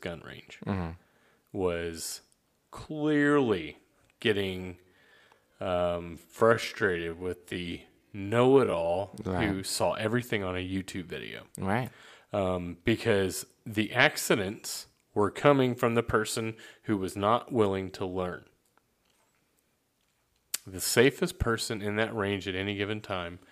gun range mm-hmm. was clearly getting um, frustrated with the know-it-all right. who saw everything on a YouTube video. Right. Um, because the accidents were coming from the person who was not willing to learn. The safest person in that range at any given time